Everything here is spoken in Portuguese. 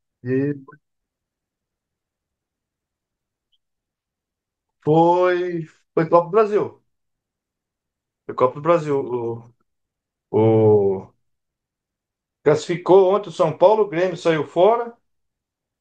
E foi, foi Copa do Brasil. Foi Copa do Brasil O... Classificou ontem o São Paulo, o Grêmio saiu fora.